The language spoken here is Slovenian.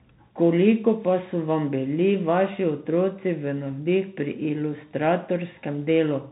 Koliko pa so vam bili vaši otroci v navdih pri ilustratorskem delu?